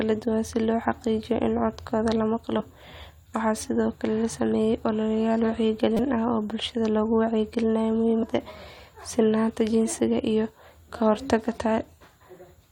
kala duwan si loo xaqiijiyo in codkooda la maqlo. Waxaa sidoo kale la sameeyay ololeyaal wacyigelin ah oo bulshada looga wacyi gelinayo muhiimada sinnaanta jinsiga iyo ka hortagga